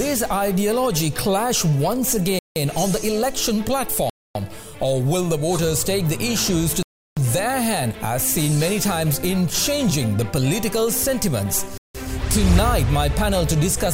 this ideology clash once again on the election platform? Or will the voters take the issues to their hand as seen many times in changing the political sentiments? Tonight, my panel to discuss